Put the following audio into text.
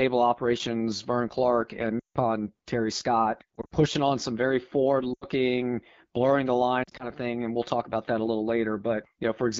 Naval Operations Vern Clark and MCPON Terry Scott were pushing on some very forward looking blurring the lines kind of thing, and we'll talk about that a little later. But you know, for